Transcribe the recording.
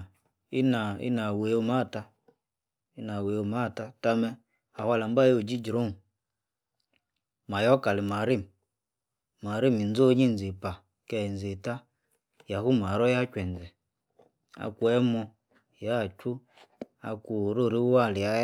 ina-ina wei omah tah ina wei omah tah, tah-meh afua lam bah yoh jrijia-ohn, mah=lor kali marime, marim ingo-unyi, ingeipath keh-enzeitah, yah-fu marmor yah-juenzeb, akuen-emuor, yah-Ju akush orf-ri wah alia-tah,